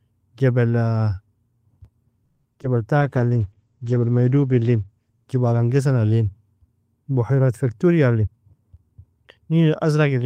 jebel jebel takalin, jebel medoabilin, jubal angesanalin, bohairat fiktorialin, nil alazragilin,